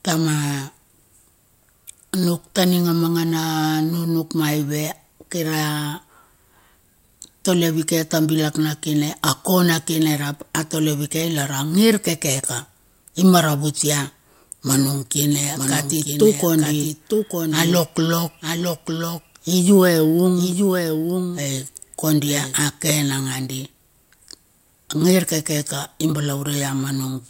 tama nuk ta ninga mangana nunuk maive kir a tole vike ta bilak na kine. A kona kine rap atole vikei lar a ngir keke ka, imaravut ia ma nung kine kati tuk kondi a loklok i ue ung e kondi a ke nangandi ngir keke ka i balaure ia manung